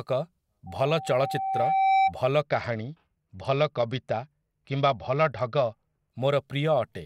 ଭଲ ଚଳଚ୍ଚିତ୍ର, ଭଲ କାହାଣୀ, ଭଲ କବିତା କିମ୍ବା ଭଲ ଢଗ ମୋର ପ୍ରିୟ ଅଟେ ।